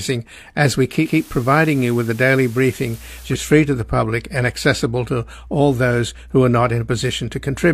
as we keep providing you with a daily briefing which is free to the public and accessible to all those who are not in a position to contribute.